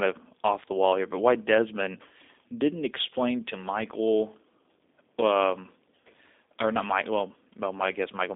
of off the wall here, but why Desmond didn't explain to Michael, um, or not Mike. Well, well, I guess Michael,